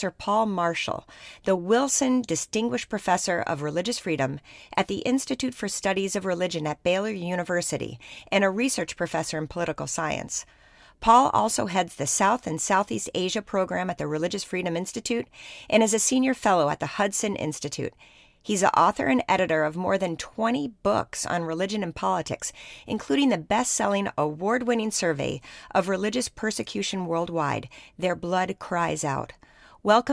Paul Marshall, the Wilson Distinguished Professor of Religious Freedom at the Institute for Studies of Religion at Baylor University and a research professor in political science. Paul also heads the South and Southeast Asia program at the Religious Freedom Institute and is a senior fellow at the Hudson Institute. He's the author and editor of more than 20 books on religion and politics, including the best selling, award winning survey of religious persecution worldwide, Their Blood Cries Out. Welcome